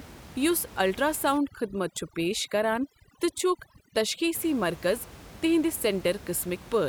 یُس الٹرٛاساوُنٛڈ خدمت چھُ پیش کران تہٕ چھُکھ تشخیٖصی مرکز تِہنٛدِ سینٹر قٕسمٕکۍ